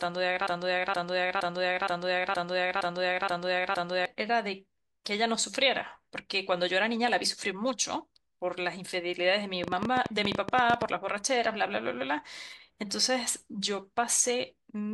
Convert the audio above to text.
tratando era de que ella no sufriera, porque cuando yo era niña la vi sufrir mucho por las infidelidades de mi mamá, de mi papá, por las borracheras, bla, bla, bla, bla, bla. Entonces yo pasé